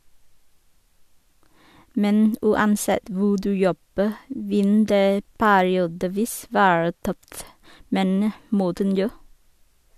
Men uansett hvor du jobber, vil det periodevis være tøft, mener Morten Njå.